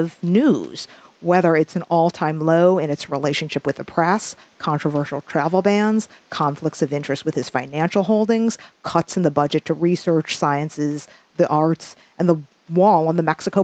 news, whether it's an all time low in its relationship with the press, controversial travel bans, conflicts of interest with his financial holdings, cuts in the budget to research, sciences, the arts, and the wall on the Mexico